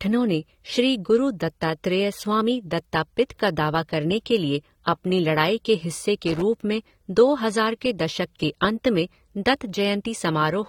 ने श्री गुरु दत्तात्रेय स्वामी दत्तापित का दावा करने के लिए अपनी लड़ाई के हिस्से के रूप में दो हज़ार के दशक के अंत में दत्त जयंती समारोह